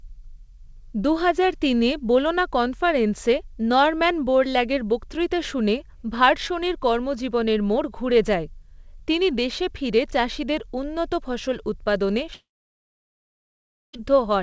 দুহাজার তিনে বোলোনা কনফারেন্সে নর্ম্যান বোরল্যাগের বক্তৃতা শুনে ভার্শনির কর্মজীবনের মোড় ঘুরে যায়, তিনি দেশে ফিরে চাষীদের উন্নত ফসল উৎপাদনে উদ্বুদ্ধ হন।